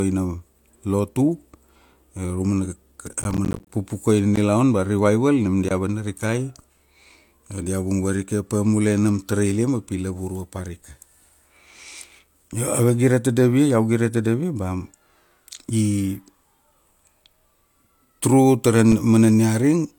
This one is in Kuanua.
luaina lotu, ia ra umana aumana pupukuai na nilaun ba rivaival nam dia vanarikai, dia vung varike pa mule nam tara alima pi lavurua parika. Io ave gire tadapia iau gire tadapia ba i tru taramana niaring,